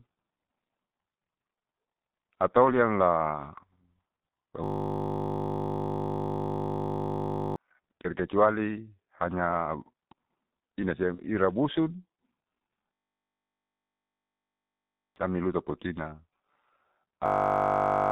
atau liala ahula terkecuali hanya ina siam irabusun siam nilutipotuina naulantau